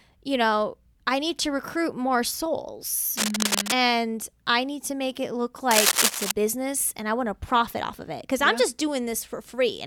you know, I need to recruit more souls. Mm-hmm. And I need to make it look like it's a business and I want to profit off of it because yeah. I'm just doing this for free and